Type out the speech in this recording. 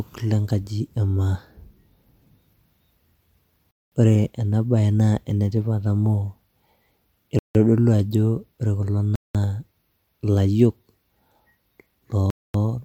le nkaji e maa. Ore ena bae naa ene tipat amu itodolu ajo ore Kuna naa ilayiok,